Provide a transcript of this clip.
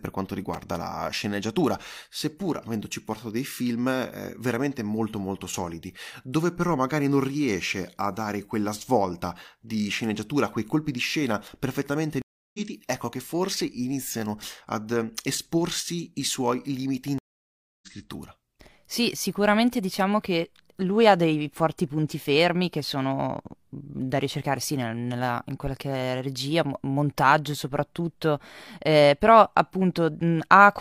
per quanto riguarda la sceneggiatura, seppur avendoci portato dei film eh, veramente molto molto solidi, dove però magari non riesce a dare quella svolta di sceneggiatura, quei colpi di scena perfettamente riusciti, ecco che forse iniziano ad esporsi i suoi limiti in scrittura. Sì, sicuramente diciamo che lui ha dei forti punti fermi che sono da ricercare sì nella, nella, in quella che è regia, montaggio soprattutto, eh, però appunto mh, ha